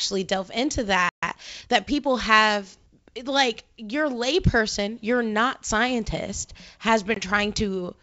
actually delve into that that people have like your layperson, you're not scientist, has been trying to